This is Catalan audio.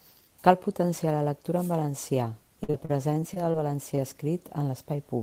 Cal potenciar la lectura en valencià i la presència del valencià escrit en l'espai